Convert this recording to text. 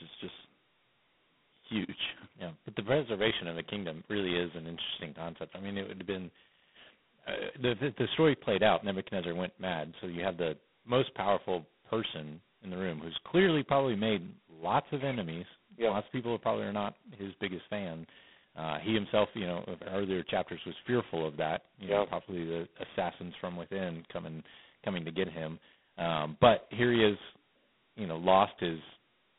is just huge. Yeah, but the preservation of a kingdom really is an interesting concept. I mean, it would have been uh, the the story played out. Nebuchadnezzar went mad, so you have the most powerful person in the room who's clearly probably made lots of enemies. Yeah. Lots of people probably are not his biggest fan. Uh, he himself, you know, of earlier chapters was fearful of that. You yeah. know, probably the assassins from within coming coming to get him. Um, but here he is you know lost his